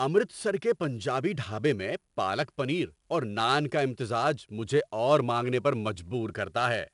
امرتسر کے پنجابی ڈھابے میں پالک پنیر اور نان کا امتزاج مجھے اور مانگنے پر مجبور کرتا ہے۔